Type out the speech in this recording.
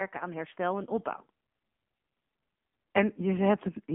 werken aan herstel en opbouw. En je, hebt het, je